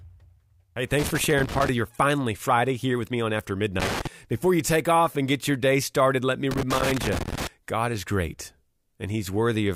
Hey, thanks for sharing part of your Finally Friday here with me on After Midnight. Before you take off and get your day started, let me remind you God is great and He's worthy of